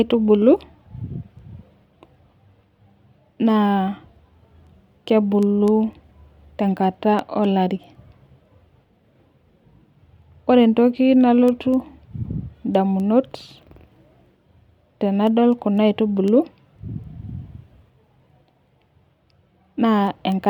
aitubului naa kebulu tenkata olari. Ore entoki nalotu ndamunot tenadol kuna aitubului naa enkata